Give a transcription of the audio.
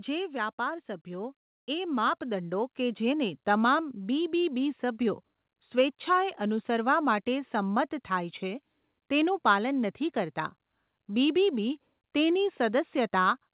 જે વ્યાપાર સભ્યો, એ માપદંડો કે જેને તમામ બીબીબી સભ્યો સ્વેચ્છાએ અનુસરવા માટે સંમત થાય છે, તેનું પાલન નથી કરતા, બીબીબી તેની સદસ્યતા